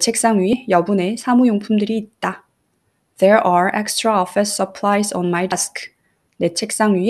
책상 위에 여분의 사무용품들이 있다. There are extra office supplies on my desk. 내 책상